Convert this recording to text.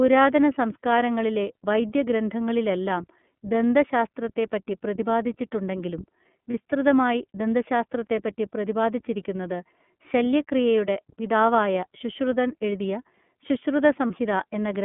പുരാതന സംസ്കാരങ്ങളിലെ വൈദ്യഗ്രന്ഥങ്ങളിലെല്ലാം ദന്തശാസ്ത്രത്തെപ്പറ്റി പ്രതിപാദിച്ചിട്ടുണ്ടെങ്കിലും വിസ്തൃതമായി ദന്തശാസ്ത്രത്തെപ്പറ്റി പ്രതിപാദിച്ചിരിക്കുന്നത് ശല്യക്രീയയുടെ പിതാവായ ശുശ്രുതൻ എഴുതിയ ശുശ്രുതസംഹിത എന്ന